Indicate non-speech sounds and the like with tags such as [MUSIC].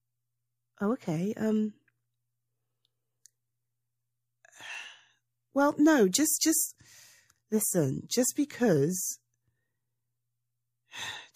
oh, okay. Um, [SIGHS] well, no, just, just listen. Just because, [SIGHS]